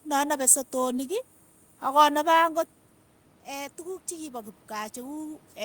na nape sotonik ak anape ang'ot tukuk che kii pa kipkaa che uu